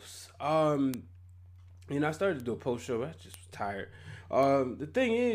Um, and I started to do a post show. I just was tired. Um, the thing